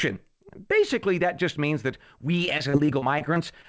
Basically, that just means that we, as illegal migrants,